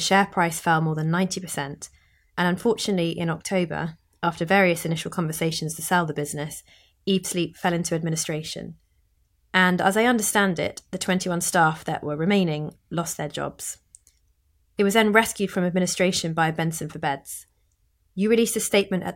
share price fell more than 90%. And unfortunately, in October, after various initial conversations to sell the business, Eve's fell into administration. And as I understand it, the 21 staff that were remaining lost their jobs. It was then rescued from administration by Benson for Beds. You released a statement at